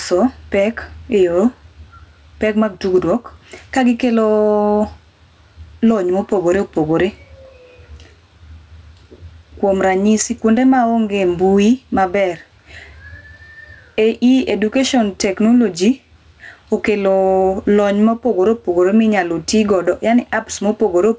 pek e yo pek mag tudruok Kagikelo lony mopogore opogore, kuom ranyisi kuonde maonge mbui maber. Education technology okelo lony mopogore opogore minyalo ti godo, yani apps mopogore